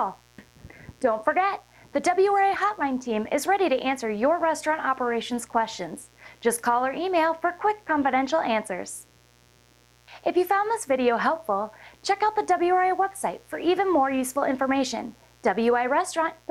call. Don't forget, the WRA hotline team is ready to answer your restaurant operations questions. Just call or email for quick confidential answers. If you found this video helpful, check out the WRA website for even more useful information, wirestaurant.org.